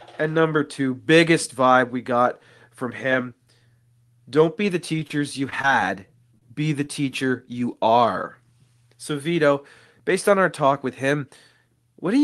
And number two, biggest vibe we got from him don't be the teachers you had, be the teacher you are. So, Vito, based on our talk with him, what are